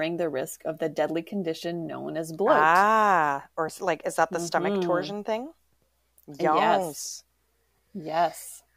the risk of the deadly condition known as bloat. Ah, or like, is that the mm-hmm. stomach torsion thing? Yes. Yes.